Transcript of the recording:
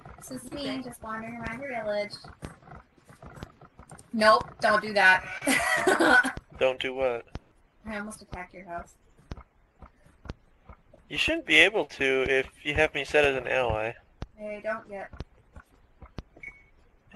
Nope, don't do that. don't do what? I almost attacked your house. You shouldn't be able to if you have me set as an ally. I don't yet.